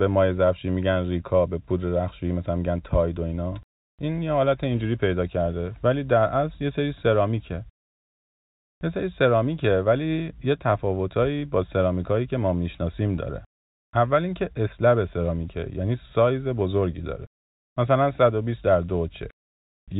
مای زرفشی میگن ریکا به پودر رخشویی مثلا میگن تاید و اینا این یه حالت اینجوری پیدا کرده ولی در اصل یه سری سرامیکه یه سری سرامیکه ولی یه تفاوتایی با سرامیکایی که ما میشناسیم داره اول اینکه اسلب سرامیکه یعنی سایز بزرگی داره مثلا 120 در دو چه